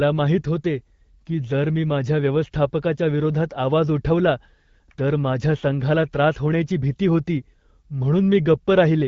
माहीत होते की जर मी माझ्या व्यवस्थापकाच्या विरोधात आवाज उठवला तर माझ्या संघाला त्रास होण्याची भीती होती, म्हणून मी गप्प राहिले.